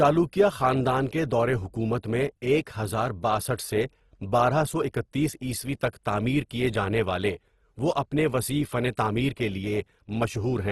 چالوکیا خاندان کے دور حکومت میں ایک ہزار باسٹھ سے بارہ سو اکتیس عیسوی تک تعمیر کیے جانے والے وہ اپنے وسیع فن تعمیر کے لیے مشہور